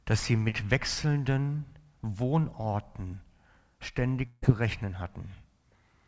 dass sie mit wechselnden Wohnorten ständig zu rechnen hatten,